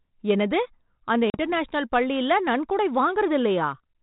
என்னது! அந்த இன்டர்நேஷனல் பள்ளியில நன்கொடை வாங்குறது இல்லையா